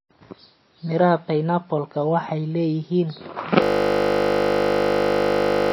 Midhaha pineapple-ka waxay leeyihiin